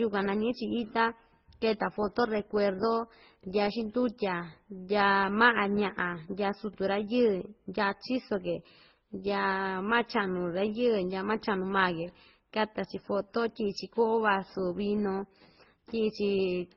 yukuan nañiꞌi‑chi ita keta foto recuerdo ndyaa xindutya ndyaa maꞌa ñaꞌa ndyaa sutu rayɨɨ ndyaa chiso‑ke ndya maꞌa chaꞌnu rayɨɨ ndya maꞌa chaꞌnu maa‑ke kata‑chi foto tyiꞌi‑chi koꞌo vasu vinu tyiꞌi‑chi